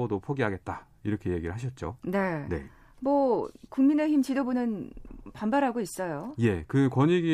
후보도 포기하겠다 이렇게 얘기를 하셨죠. 네. 네. 뭐 국민의힘 지도부는 반발하고 있어요. 예, 그